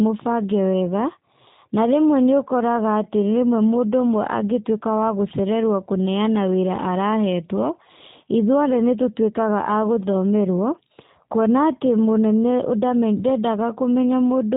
mũbage wega, na rĩmwe nĩũkoraga atĩ rĩmwe mũndũ ũmwe angĩtuĩka wa gũcererwo kũneana wĩra arahetwo, ithuothe nĩtũtuĩkaga a gũthomerwo, kuona atĩ mũnene ndame ndendaga kũmenya mũndũ